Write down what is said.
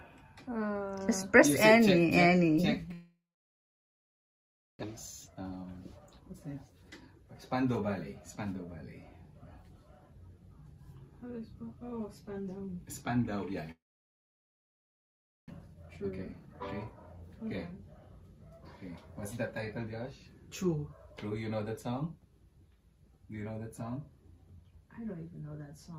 uh, Just press any, check, any. Check, guy's. Um, what's Spandau Ballet. Spandau Ballet. oh, Spandau. Spandau, yeah, okay, okay, okay. Okay. What's that title, Josh? True. True, you know that song? Do you know that song? I don't even know that song.